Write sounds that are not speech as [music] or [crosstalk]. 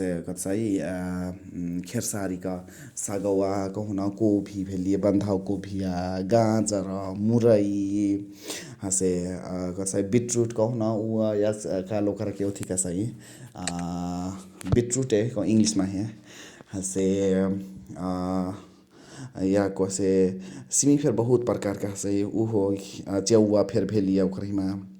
कथसाइ अ खेर्सारिक सगवा कहुन कोभिक भेलिय, बन्धावा कोभि, गाजर मुरइ । हसे कथसाइ बिटरुट कहुन उअ याज कालु ओकरके [noise] ओथी कहसाइ [noise] अ बिट्रुटे इङलिश माहे । हसे अ याको हसे सिमिया फेरी बहुत पर्कारक हसइ । उहो चेवा फेरी भेलिय ओकरहिमा [noise]